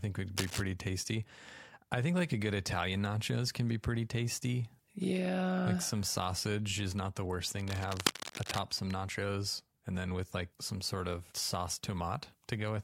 think would be pretty tasty. I think like a good Italian nachos can be pretty tasty. Yeah. Like some sausage is not the worst thing to have atop some nachos and then with like some sort of sauce tomat to go with